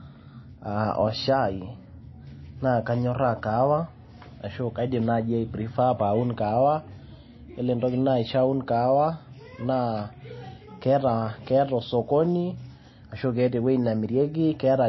o shai naa kanyorra kahawa ashu aa kaidim naaji ai prefer pee awun kahawa. Yiolo entoki naisho aun kahawa naa keeta, keeta osokoni ashu keeta ewueji namirieki, keeta